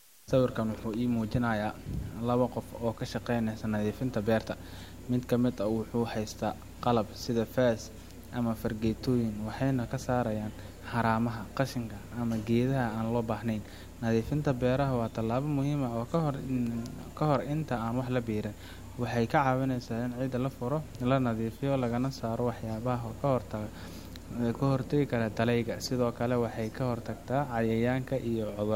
Sawirkaan wuxuu muujinayaa labo qof oo ka shaqeynaya nadiifinta beer. Mid walba wuxuu haystaa qalab, sida faasas ama fargeetooyin, waxayna ka saarayaan haramaha, qashinka ama geedaha aan loo baahnayn. Nadiifinta beeraha waa tallaabo muhiim ah ka hor inta aan wax la beerin. Waxay ka caawisaa in ciidda la furo, la nadiifiyo, lagana saaro waxyaabaha hor istaagi kara koritaanka dalagyada. Sidoo kale, waxay ka hortagtaa cayayaanka iyo